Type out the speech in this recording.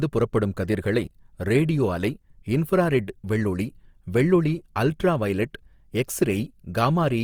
புறப்படும் கதிர்களை ரேடியோ அலை இன்ஃப்ராரெட் வெள்ளொளி வெள்ளொளி ultra violet X ray gamma ரேய்